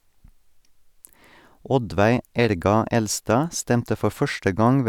Oddveig Erga Elstad stemte for første gang